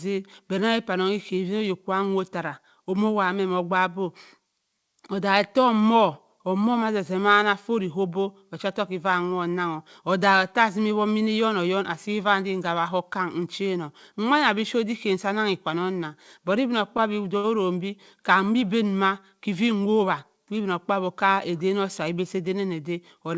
be annange kwa, nnong ekam wott ttara omo owu-wa mee a bo odaak ue tto omo ommo atzima afuri ko obo ocha-ottoku ki fa owonh ennang-o odaak-o azim iwott so hom-ohom asi sa fin hawa ko okang ne channo wanna bipuyir oda iyan sa annengyi kwannong-ne but ibinokpaabyi bo orronng be kam em baa ma kiva nwowbua si ibino kpaadyi aden oza ke ebe si aden anna ade